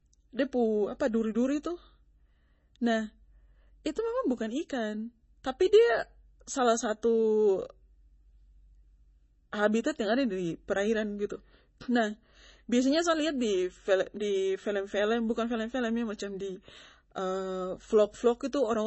apa de pu duri duri tuh nah itu memang bukan ikan tapi de salah satu habitat yang ada di perairan begitu nah biasanya sa lihat di film di film film bukan film film macam di vlog vlog itu orang